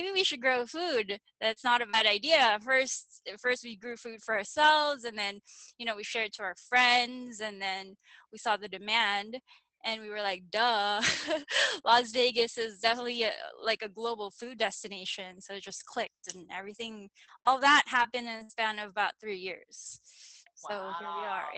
we should grow food. That's not a bad idea. First, first we grew food for ourselves, and then you know we shared to our friends, and then we saw the demand, and we were like duh las vegas is definitely a, uh, like a global food destination so it just clicked and everything all that happened in a span of about three years wow. so here we are